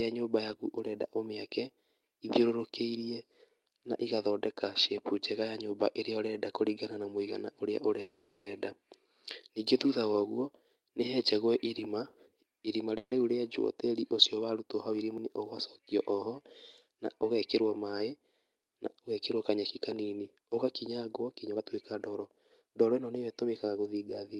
nyũmba yaku ũrenda ũmĩake, ithiũrũrũkĩirie na igathondeka shape njega ya nyũmba ĩrĩa ũrenda kũringana na mũigana ũrĩa ũrenda. Ningĩ thutha wa ũguo, nĩ henjagwo irima, irima rĩu rĩenjwo tĩri ũcio warutwo hau irima-inĩ ũgacokio o ho, na ũgekĩrwo maaĩ, na ũgekĩrwo kanyeki kanini, ũgakinyangwo nginya ũgatuĩka ndoro. Ndoro ĩno nĩyo ĩtũmĩkaga gũthinga